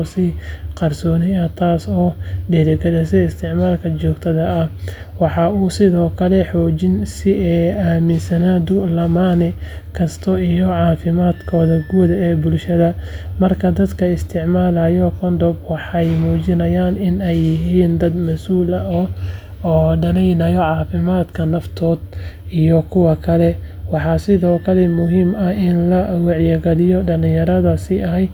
si qarsoodi ah taas oo dhiirigelisa isticmaalka joogtada ah. Waxa uu sidoo kale xoojiyaa is-aaminidda lamaane kasta iyo caafimaadka guud ee bulshada. Marka dadka isticmaalaan kondhom, waxay muujinayaan in ay yihiin dad masuul ah oo danaynaya caafimaadka naftooda iyo kuwa kale. Waxaa sidoo kale muhiim ah in la wacyigeliyo dhalinyarada si ay